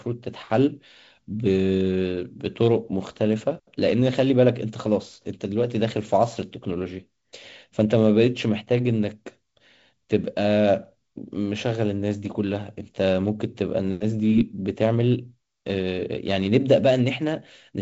تتحل ب... بطرق مختلفة لأن خلي بالك أنت خلاص أنت دلوقتي داخل في عصر التكنولوجيا فأنت ما بقتش محتاج إنك تبقى مشغل الناس دي كلها انت ممكن تبقى الناس دي بتعمل آه، يعني نبدأ بقى ان احنا